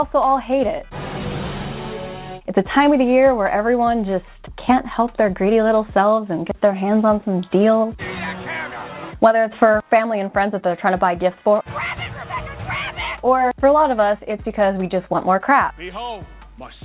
also all hate it. It's a time of the year where everyone just can't help their greedy little selves and get their hands on some deals. Whether it's for family and friends that they're trying to buy gifts for, Rabbit or for a lot of us, it's because we just want more crap. Behold my